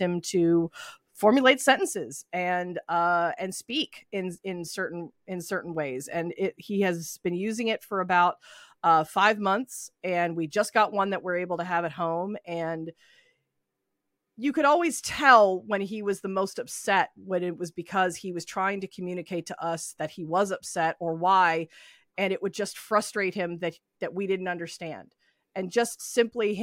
him to formulate sentences and uh, and speak in in certain in certain ways and it, he has been using it for about uh, five months, and we just got one that we're able to have at home. And you could always tell when he was the most upset when it was because he was trying to communicate to us that he was upset or why, and it would just frustrate him that that we didn't understand. And just simply